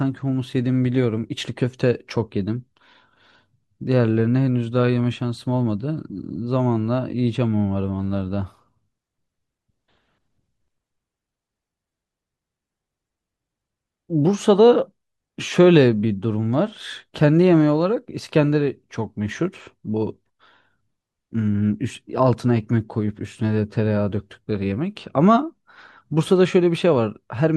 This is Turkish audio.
sanki humus yediğimi biliyorum. İçli köfte çok yedim. Diğerlerine henüz daha yeme şansım olmadı. Zamanla yiyeceğim umarım onları da. Bursa'da şöyle bir durum var. Kendi yemeği olarak İskender'i çok meşhur. Bu ım, üst- altına ekmek koyup üstüne de tereyağı döktükleri yemek. Ama Bursa'da şöyle bir şey var. Her